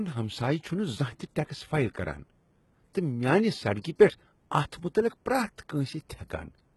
ہمساے چُھنہٕ زانٛہہ تہِ ٹیکس فایل کران تہٕ میانہِ سڑکہ پیٹھ اتھ مُتعلق پریٚتھ كٲنسہِ تھیكان۔